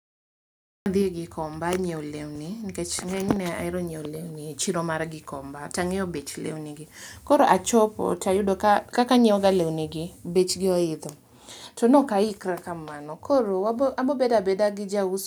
nadhi Gikomba nyieo lewni nkech ng'enyne aero nyieo lewni e chiro mar Gikomba, tang'eyo bech lewnigi. Koro achopo tayudo ka kaka anyieoga lewnigi bechgi oidho to nokaikra kamano. Koro wabo abobedabeda gi jauso